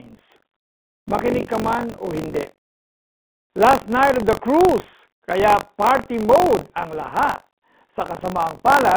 Signs. Makinig ka man o hindi. Last night of the cruise, kaya party mode ang lahat. Sa kasamaang palad,